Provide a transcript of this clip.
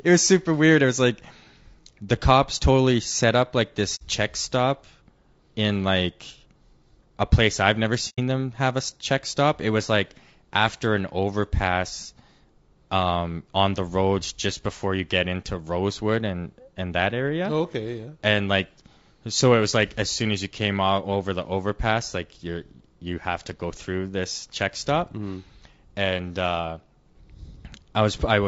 was super weird. It was like the cops totally set up like this check stop in like a place I've never seen them have a check stop. It was like after an overpass um, on the roads just before you get into Rosewood and and that area. Oh, okay, yeah. And like, so it was like as soon as you came out over the overpass, like you're you have to go through this check stop, mm-hmm. and uh, I was I